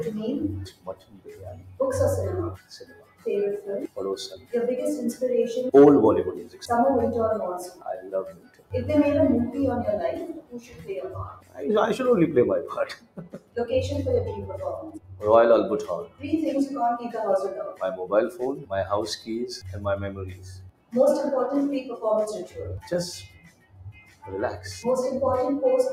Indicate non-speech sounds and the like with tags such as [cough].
meal? Mutton biryani. Books or cinema? Cinema. Favorite film? Padosan. Your biggest inspiration? Old Bollywood music. Summer, winter or monsoon? I love winter. If they made a movie on your life, who should play your part? I, I should only play my part. [laughs] Location for your dream performance? Royal Albert Hall. Three things you can't leave the house without. My mobile phone, my house keys and my memories. Most important pre-performance ritual. Just relax. Most important